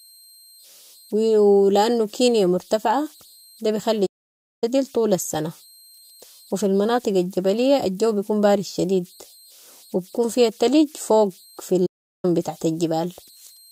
لانو كينيا مرتفعة ده بيخلي معتدل طول السنة و في المناطق الجبلية الجو بكون بارد شديد وبكون فيها تلج فوق في القمم بتاعت الجبال